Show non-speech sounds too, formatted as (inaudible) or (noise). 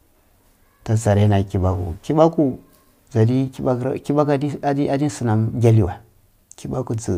ta tsu ta raina kibaku, kibaku ja di (unintelligible) adi adi sinam gyali wey ki baku ji